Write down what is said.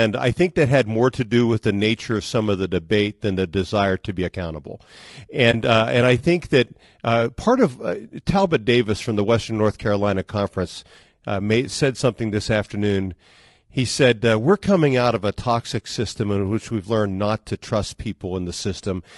end i think that had more to do with the nature of some of the debate than the desire to be accountable and uh, and i think that uh, part of uh, talbot davis from the western north carolina conference uh, made, said something this afternoon he said, uh, We're coming out of a toxic system in which we've learned not to trust people in the system,